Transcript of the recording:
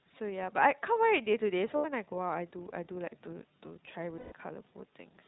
so ya but I can't wear it day to day so when I go out I do I do like to to try really colorful things